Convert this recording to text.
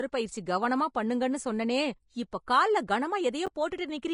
உடற்பயிற்சி கவனமா பண்ணுங்கன்னு சொன்னேனே, இப்ப கால்ல கனமா எதையோ போட்டுட்டு